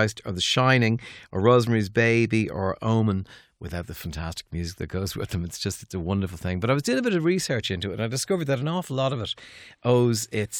or The Shining or Rosemary's Baby or Omen without the fantastic music that goes with them. It's just it's a wonderful thing. But I was doing a bit of research into it, and I discovered that an awful lot of it owes its